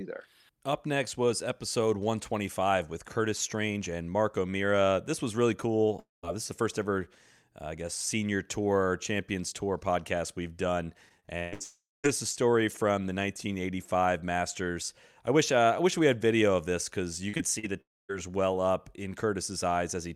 there. Up next was episode 125 with Curtis Strange and Mark O'Meara. This was really cool. Uh, this is the first ever, uh, I guess, senior tour, champions tour podcast we've done. And this Curtis's story from the 1985 Masters. I wish uh, I wish we had video of this because you could see the tears well up in Curtis's eyes as he